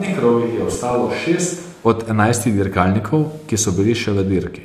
krogih je obstalo šest od enajstih dirkalnikov, ki so bili še v dirki.